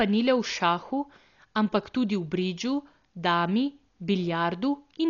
ni le v šahu, ampak tudi v bridžu, dami, biljardu in